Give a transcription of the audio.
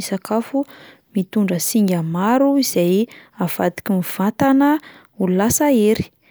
sakafo mitondra singa maro izay avadiky ny vatana ho lasa hery,